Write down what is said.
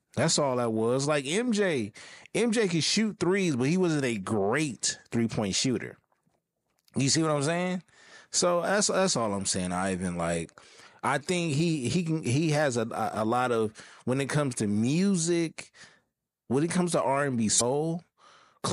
That's all that was. Like MJ, MJ could shoot threes, but he wasn't a great three point shooter. You see what I'm saying? So that's that's all I'm saying, Ivan. Like, I think he he can he has a a lot of when it comes to music, when it comes to R and B soul